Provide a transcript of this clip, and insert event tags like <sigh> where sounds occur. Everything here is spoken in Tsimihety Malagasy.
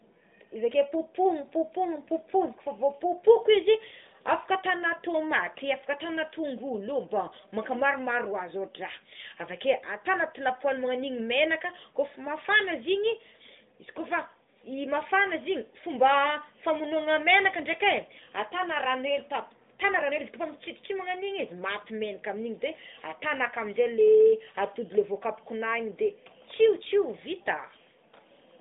<hesitation> avake popohina popohina popohina izy efa voapopohiko izy afaka atana tômaty afaka atana tongolo bah maka maromaro azy ohatra, avake atao agnaty lapoaly magnan'igny menaka kôfa mafana zigny kôfa mafana zigny, fomba famonoana menaka ndreky e, atana rano hely ta- tagnagna ndreky mitsitss magnagn'igny izy maty menaka amin'igny atagna aka amizay le atody le voakaponao igny de tsio tsio de vita.